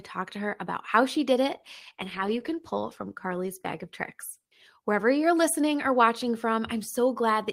talk to her about how she did it and how you can pull from Carly's bag of tricks. Wherever you're listening or watching from, I'm so glad that